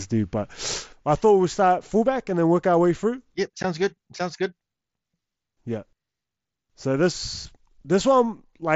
do, but I thought we'd start fullback and then work our way through. Yep, sounds good. Sounds good. Yeah. So this this one,